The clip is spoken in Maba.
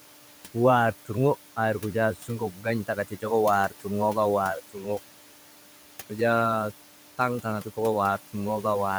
waar tuŋo irgu jaa suŋok gan̰ taka ti joko waar tuŋoo kaa waar turŋo, wujaa taŋ taka ti kok waar turŋoo kaa waar